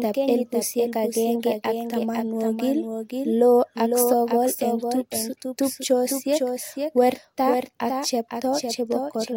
kenyiit ap elepusiek agenge ak tamanwogil loo ak sogol eng tupchosiek werta ak cheptoo chepo